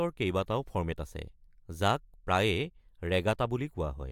কেইবাটাও ফৰ্মেট আছে, যাক প্ৰায়ে ‘ৰেগাটা’ বুলি কোৱা হয়।